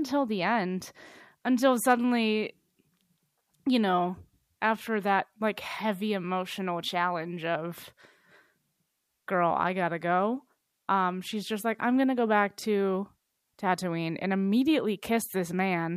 until the end until suddenly you know, after that like heavy emotional challenge of girl, I got to go. Um she's just like I'm going to go back to Tatooine and immediately kiss this man.